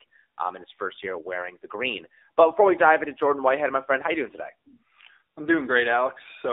um, in his first year wearing the green. But before we dive into Jordan Whitehead, my friend, how you doing today? I'm doing great, Alex. So